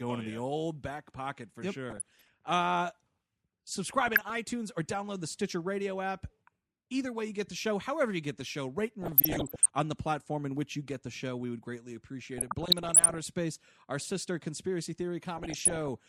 going oh, in yeah. the old back pocket for yep. sure. Uh, subscribe in iTunes or download the Stitcher Radio app. Either way you get the show, however you get the show, rate and review on the platform in which you get the show. We would greatly appreciate it. Blame It on Outer Space, our sister conspiracy theory comedy show,